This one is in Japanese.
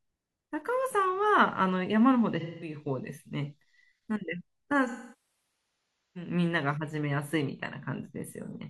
高尾山はあの山の方で方ですね。なんで、まあ、みんなが始めやすいみたいな感じですよね。